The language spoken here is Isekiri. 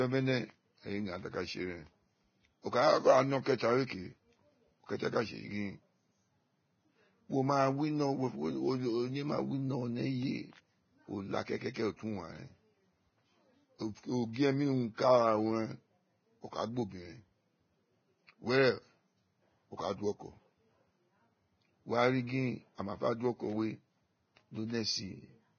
fene fene ighaan urun fi a ka tse ren o ka ne okeeta we ke, okeeta ka tsi gin wo ma wino oniye ma wino ni eye o laa ke ke ke o tu uwan ren o gin emi ro kaa ari ro reen o ka gba obiren were o ka do oko wo wa rii gin a ma fe re gba do oko we di o ne esi